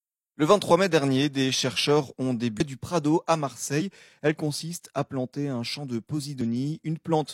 Le 23 mai dernier, des chercheurs ont débuté une expérimentation dans la baie du Prado à Marseille. Elle consiste à planter un champ de posidonie, une plante